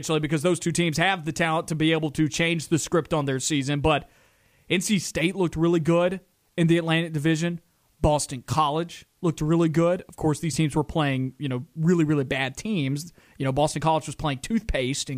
because those two teams have the talent to be able to change the script on their season. But NC State looked really good in the Atlantic Division. Boston College looked really good. Of course, these teams were playing, you know, really, really bad teams. You know, Boston College was playing toothpaste and